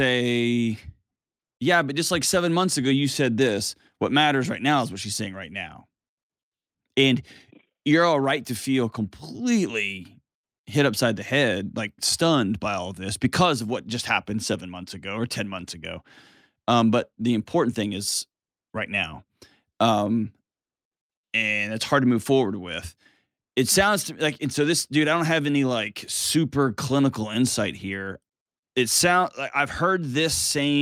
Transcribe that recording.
say, yeah, but just like seven months ago, you said this. What matters right now is what she's saying right now. And you're all right to feel completely hit upside the head, like stunned by all this because of what just happened seven months ago or 10 months ago. Um, but the important thing is right now. Um, and it's hard to move forward with. It sounds to me like, and so this dude, I don't have any like super clinical insight here. It sounds like I've heard this same